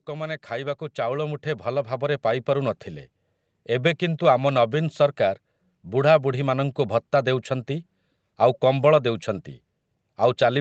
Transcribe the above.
ଲୋକମାନେ ଖାଇବାକୁ ଚାଉଳ ମୁଠେ ଭଲ ଭାବରେ ପାଇପାରୁନଥିଲେ ଏବେ କିନ୍ତୁ ଆମ ନବୀନ ସରକାର ବୁଢ଼ା ବୁଢ଼ୀମାନଙ୍କୁ ଭତ୍ତା ଦେଉଛନ୍ତି ଆଉ କମ୍ବଳ ଦେଉଛନ୍ତି ଆଉ ଚାଲିବା